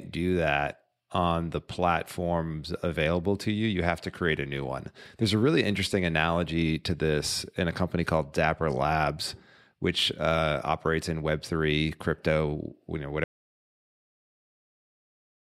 do that, on the platforms available to you, you have to create a new one. There's a really interesting analogy to this in a company called Dapper Labs, which uh, operates in Web3, crypto, you know, whatever they